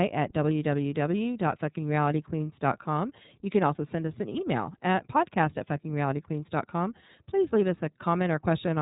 at www.fuckingrealityqueens.com. You can also send us an email at podcast at fuckingrealityqueens.com. Please leave us a comment or question